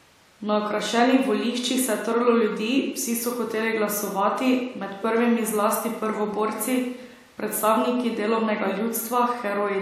Na okrašenih voliščih se je trlo ljudi, vsi so hoteli glasovati, med prvimi zlasti prvoborci, predstavniki delovnega ljudstva, heroji